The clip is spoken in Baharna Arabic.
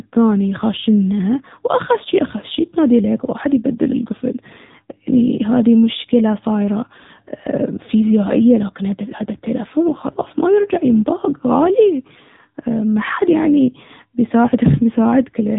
ثاني، خاشنه، وأخس شي أخس شي تنادي ليك واحد يبدل القفل. يعني هادي مشكلة صايرة فيزيائية، لكن هذا التيلفون خلاص ما يرجع، ينباق، غالي. محد يعني يساعدك- يساعدك